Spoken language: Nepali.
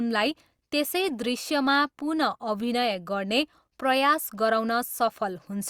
उनलाई त्यसै दृश्यमा पुनः अभिनय गर्ने प्रयास गराउन सफल हुन्छन्।